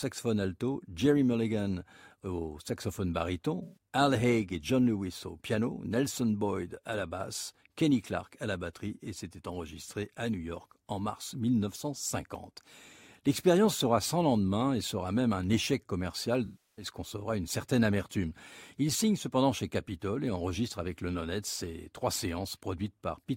saxophone alto, Jerry Mulligan au saxophone baryton, Al Haig et John Lewis au piano, Nelson Boyd à la basse, Kenny Clark à la batterie et c'était enregistré à New York en mars 1950. L'expérience sera sans lendemain et sera même un échec commercial concevra une certaine amertume. Il signe cependant chez Capitol et enregistre avec le Nonette ses trois séances produites par Pete